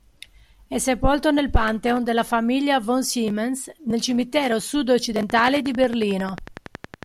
È sepolto nel pantheon della famiglia von Siemens nel cimitero sudoccidentale di Berlino.